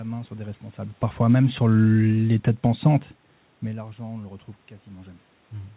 main sur des responsables, parfois même sur les têtes pensantes, mais l'argent, on le retrouve quasiment jamais. Mmh.